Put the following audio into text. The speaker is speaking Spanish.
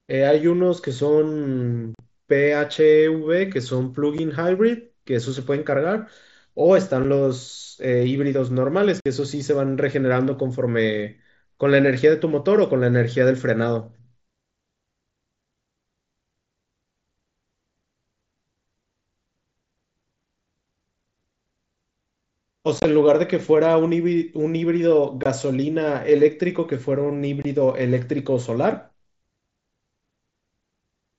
Eh, hay unos que son PHEV, que son plug-in hybrid, que eso se pueden cargar, o están los eh, híbridos normales, que eso sí se van regenerando conforme con la energía de tu motor o con la energía del frenado. O sea, en lugar de que fuera un híbrido, un híbrido gasolina eléctrico, que fuera un híbrido eléctrico solar.